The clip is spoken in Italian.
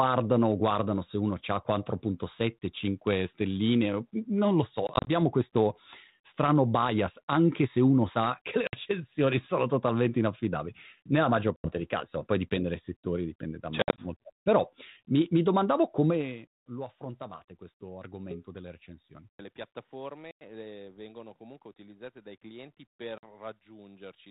guardano, guardano se uno ha 4.7, 5 stelline, non lo so, abbiamo questo strano bias, anche se uno sa che le recensioni sono totalmente inaffidabili, nella maggior parte dei casi, insomma, poi dipende dai settori, dipende da certo. molto. Però mi, mi, domandavo come lo affrontavate questo argomento delle recensioni. Le piattaforme le eh, vengono comunque utilizzate dai clienti per raggiungerci,